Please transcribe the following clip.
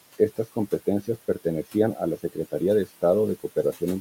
Estas competencias pertenecían a la Secretaría de Estado de Cooperación